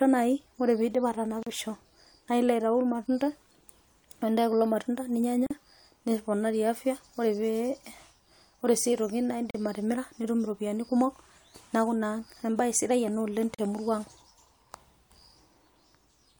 naaji ore pee idi aatanapisho nilo aitayu ilmatunda. Ore pee intayu kulo matunda ninyianya neponari afya. Ore pee , ore sii aitoki naa idim atimira nitum iropoyiani kumok. Niaku naa embae sida ena oleng te murua ang.